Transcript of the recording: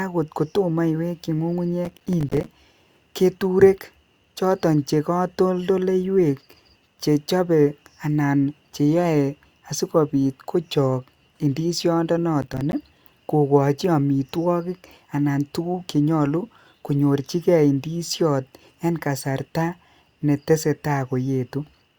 oot kotomo iwekyii ngungunyeek indee keturek choton chegatoltoleiyweek chechobe anan cheyoe sigobiit kochook ndisyoot noton iih kogochi omitwogik tuguk chenyolu konyorchigeee ndisyoot en kasarta netesetai koyeetu,